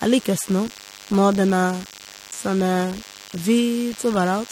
Jeg liker snø når den er sånn hvit overalt.